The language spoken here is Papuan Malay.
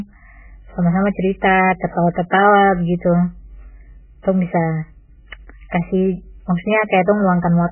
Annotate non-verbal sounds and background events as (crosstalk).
sama sama cerita tertawa tertawa begitu tong bisa (noise) kasih maksudnya kitong luangkan waktu